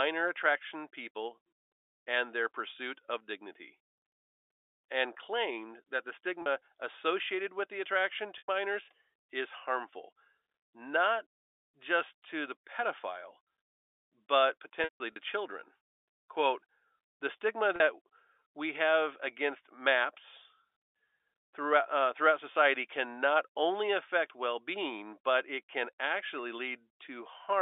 minor attraction people and their pursuit of dignity, and claimed that the stigma associated with the attraction to minors is harmful, not just to the pedophile, but potentially to children. Quote, the stigma that we have against maps, throughout uh, throughout society can not only affect well-being, but it can actually lead to harm